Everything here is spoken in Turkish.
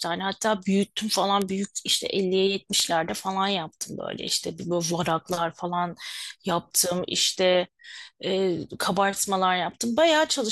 tane. Hatta büyüttüm falan. Büyük işte elliye yetmişlerde falan yaptım böyle. İşte bir böyle varaklar falan yaptım. İşte e, kabartmalar yaptım. Bayağı çalıştım.